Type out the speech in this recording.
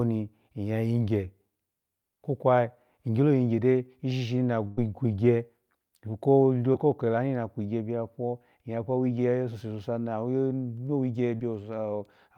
koni nya yigye kwokwa nyolo yigyede, ishi shishi ni na kwi- kwigye kojilo ko kelahi, na kwigye kojilo ko kelahi, na kwigye na fasuse sosa na wino wi gye biyo o